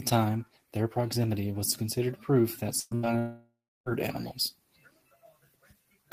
time, their proximity was considered proof that some dinosaurs herd animals.